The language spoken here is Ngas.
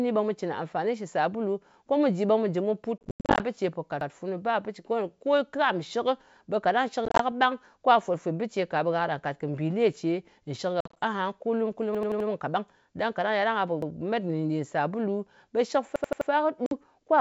ɓe mu cɨn amfani shɨ sàbulu, ko mu jɨ ɓe mu jɨ mu put. Be ba bɨ ce kò pò kàt funu. Ba bɨ ce. Ko kam nshɨkɨ ɓe kaɗang shɨk gha kɨ ɓang, kwa fwot fwep kɨ bɨ ce ka ɓe gha karan kàt kɨ mbìle ce nshɨk gha aha kulum, kulum kaɓang. Ɗang kaɗang ya ɗang ghà po met n-nyì sàbulu, ɓe shɨk fa kɨ ɗu, kwa